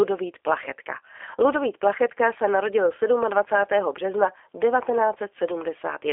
Ludovít Plachetka. Ludovít Plachetka se narodil 27. března 1971.